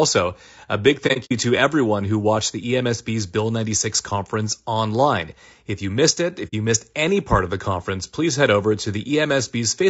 also, a big thank you to everyone who watched the EMSB's Bill 96 conference online. If you missed it, if you missed any part of the conference, please head over to the EMSB's